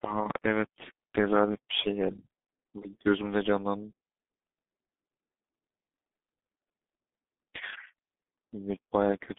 Aa evet. Rezalet bir şey yani. Gözümde canlandı. Baya kötü